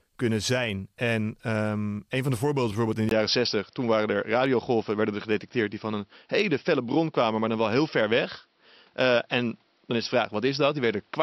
kunnen zijn. En ehm, een van de voorbeelden bijvoorbeeld in de jaren 60, toen waren er radiogolven, werden er gedetecteerd die van een hele felle bron kwamen, maar dan wel heel ver weg. Eh, en dan is de vraag, wat is dat? Die werden